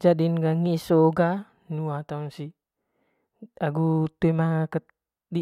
jading ga ngiis soo ga nua taung sit agu toe manga kat manga